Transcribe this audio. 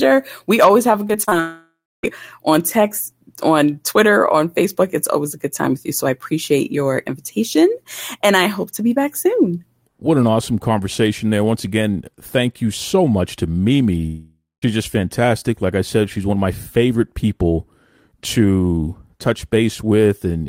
We always have a good time, be on text on Twitter, on Facebook. It's always a good time with you. So I appreciate your invitation and I hope to be back soon. What an awesome conversation there. Once again, thank you so much to Mimi. She's just fantastic. Like I said, she's one of my favorite people to touch base with and,